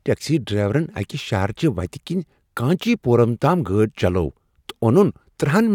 taxi ڈرٛایورن اکہ شھوچہِ وتہِ كِنہِ کانچی پوٗرم تام گٲڈِ چلٲو تہِ اونٗن ترہَن